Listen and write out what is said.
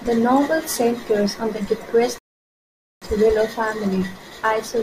The novel centers on the depressed Willow family, isolated,